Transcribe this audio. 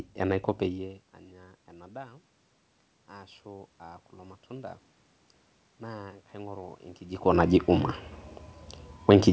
enaiko peyie anya ena daa aashu kulo matunda naa kaingoru enkijiko naji uma ,